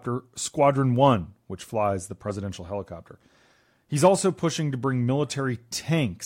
Squadron 1, which flies the presidential helicopter. He's also pushing to bring military tanks